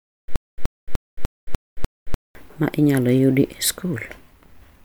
ma inyalo yudi e skul?